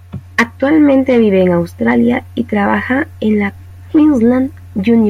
Actualmente vive en Australia y trabaja en la Queensland